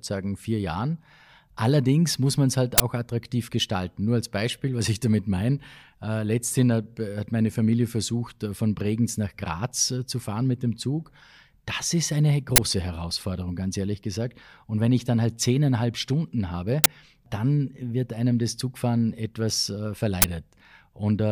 sagen, vier Jahren. Allerdings muss man es halt auch attraktiv gestalten. Nur als Beispiel, was ich damit meine. Äh, letzthin hat, hat meine Familie versucht, äh, von Bregenz nach Graz äh, zu fahren mit dem Zug. Das ist eine große Herausforderung, ganz ehrlich gesagt. Und wenn ich dann halt zehneinhalb Stunden habe, dann wird einem das Zugfahren etwas äh, verleidet. Und